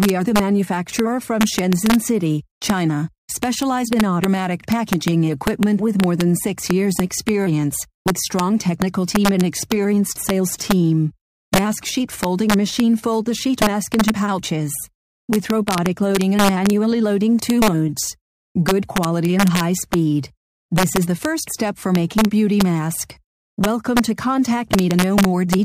We are the manufacturer from Shenzhen City, China, specialized in automatic packaging equipment with more than six years experience, with strong technical team and experienced sales team. Mask sheet folding machine fold the sheet mask into pouches. With robotic loading and manually loading two modes. Good quality and high speed. This is the first step for making beauty mask. Welcome to contact me to know more